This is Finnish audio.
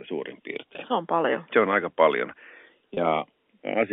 suurin piirtein. Se on paljon. Se on aika paljon. Ja asiakkaat